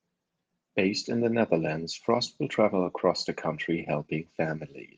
Based in the Netherlands, Frost will travel across the country helping families.